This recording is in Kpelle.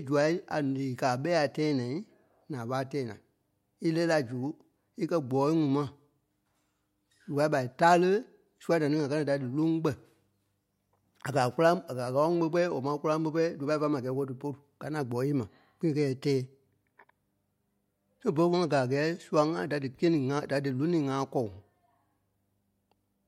zuai a ǹee gàa ɓɛ́i a tɛɛ nai nàa ɓé a tɛɛ na é lɛ́ɛ la zu é kɛ́ gbɔɔi ŋuŋ ma. zu kulâi ɓa é táre zuai da ni ŋa káa naa da dí lóŋ kpɛ́ a kɛ̀ a kóraŋ a kɛ̀ a ɣáloŋ kpɛ́ kpɛɛ Ɔ̂ɔ máŋ kóraŋ kpɛ́ kpɛɛ vé pâi fâai ma a gɛ́ɛ è ɓo dí pôlu gáa nâa gbɔ́ɔi yee ma é kɛ́ yɛ̂ɛ tɛ́ɛ. Siɣe bôlu kú ŋɔ́nɔ gàa a gɛ́ɛ sua-ŋa da dí kîe ni ŋa, da dí lônii ŋa kɔŋ.